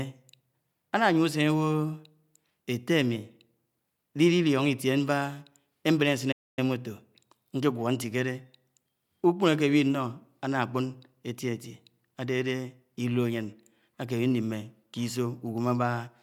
ana aj́em usun iwo et́te m̄i Lilióno̱ It́ie ḿbahá, ebenesin ke nḱpọ isáng, kegwo nitikede. Uḱpọnọ ke ewi ino ana akpon etieti, ade ádee unĺoýin áké aḿi nnime ḱe íso̱ ké ugwem ábah́a.